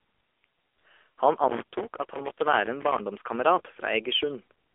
Han antok at han måtte være en barndomskamerat, fra Egersund.